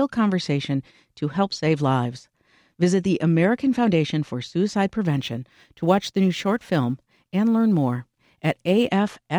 conversation to help save lives. Visit the American Foundation for Suicide Prevention to watch the new short film and learn more at